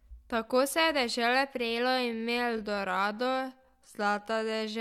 Tako se je dežele prijelo ime Eldorado, zlata